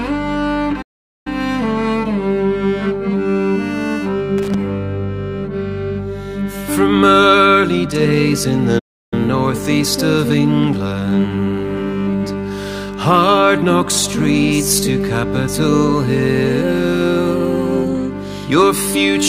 days in the northeast of England. Hard knock streets to Capitol Hill. Your future